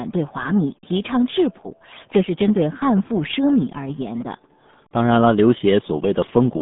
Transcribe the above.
对华米，提倡质朴，这是针对汉赋奢靡而言的。当然了，刘勰所谓的风